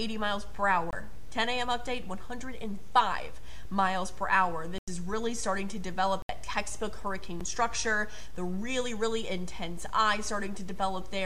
80 miles per hour. 10 a.m. update, 105 miles per hour. This is really starting to develop that textbook hurricane structure, the really, really intense eye starting to develop there,